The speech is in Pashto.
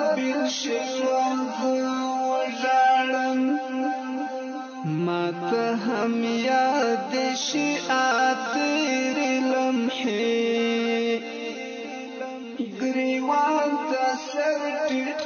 بل شمز وډاړم مات هم یاد شي اتر لمحه ګریوان ته سر ټیټ